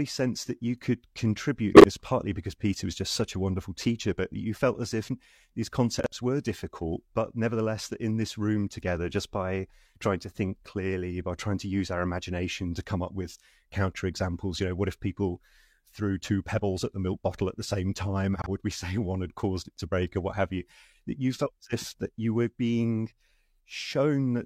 sense that you could contribute, I mean, it's partly because Peter was just such a wonderful teacher, but you felt as if these concepts were difficult, but nevertheless, that in this room together, just by trying to think clearly, by trying to use our imagination to come up with counterexamples, you know, what if people threw two pebbles at the milk bottle at the same time? How would we say one had caused it to break or what have you? That you felt as if that you were being shown that